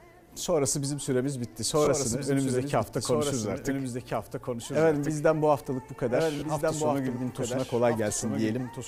sonrası bizim süremiz bitti. Sonrasını önümüzdeki hafta konuşuruz artık. Efendim bizden bu haftalık bu kadar. Hafta sonu Gülbin Tosun'a kolay gelsin diyelim.